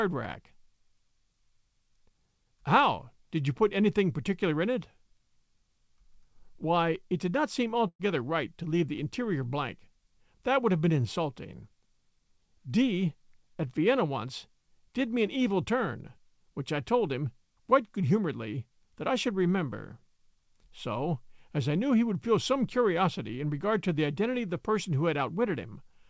rack. How? Did you put anything particular in it? Why, it did not seem altogether right to leave the interior blank. That would have been insulting. D, at Vienna once, did me an evil turn, which I told him, quite good humouredly, that I should remember. So, as I knew he would feel some curiosity in regard to the identity of the person who had outwitted him,